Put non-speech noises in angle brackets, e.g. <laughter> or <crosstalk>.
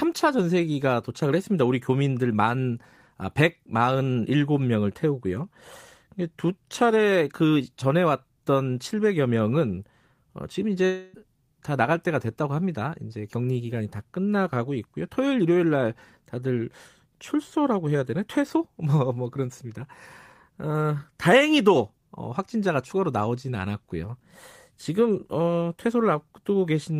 3차 전세기가 도착을 했습니다. 우리 교민들 만 147명을 아, 태우고요. 두 차례 그 전에 왔던 700여 명은 어, 지금 이제 다 나갈 때가 됐다고 합니다. 이제 격리 기간이 다 끝나가고 있고요. 토요일, 일요일 날 다들 출소라고 해야 되나? 퇴소? <laughs> 뭐, 뭐, 그렇습니다. 어, 다행히도 어, 확진자가 추가로 나오진 않았고요. 지금 어, 퇴소를 앞두고 계신